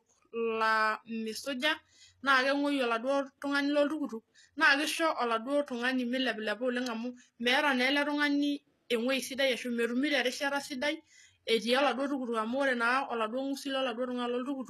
laa meisuja, naa kemoi eladuo tungani lo oltuktuk, naa keisho eladuo tungani meileplepa oleng amu, meata na ale tungani engoji sidai ashu metumuto erishata sidai etii eladuo tuktuk amu, ore naa eladuo usi le eladuo iltuktuk